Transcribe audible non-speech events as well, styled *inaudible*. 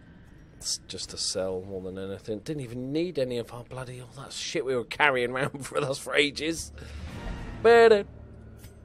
just to sell more than anything. Didn't even need any of our bloody all that shit we were carrying around with *laughs* us for ages. But